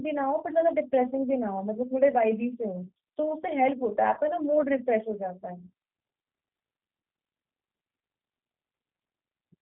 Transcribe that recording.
भी ना हो पर ज्यादा डिप्रेसिंग भी ना हो मतलब थोड़े वाइबी से हो तो उससे हेल्प होता है आपका ना मूड रिफ्रेश हो जाता है